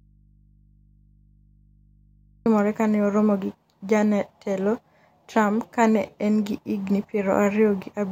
otimore kane oromo gi jatelo Trump ka ne e gi higni piero ariyo gi